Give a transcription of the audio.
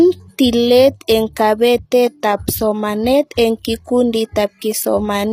tilet eng kabetetab somanet eng kikunditab kisomanink